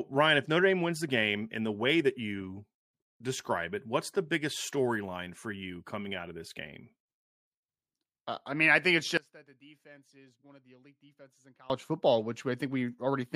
Ryan, if Notre Dame wins the game in the way that you describe it, what's the biggest storyline for you coming out of this game? Uh, I mean, I think it's just college football, which I think we already